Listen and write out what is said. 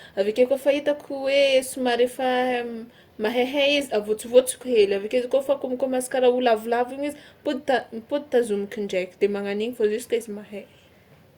avy ake kaofa hitako hoe somary efa mahaihay izy avôtsivôtsiko hely avy akeo kaofa kômakômansy karaha ho lavolavo igny izy mipody ta- mipody tazomiko indraiky de mana an'iny fao juska izy mahay.